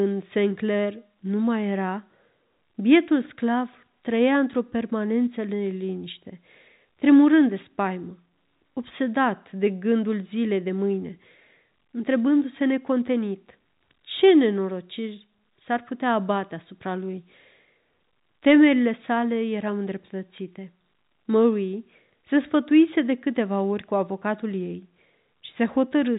când Sinclair nu mai era, bietul sclav trăia într-o permanență neliniște, tremurând de spaimă, obsedat de gândul zilei de mâine, întrebându-se necontenit ce nenorociri s-ar putea abate asupra lui. Temerile sale erau îndreptățite. Marie se sfătuise de câteva ori cu avocatul ei și se hotărâse,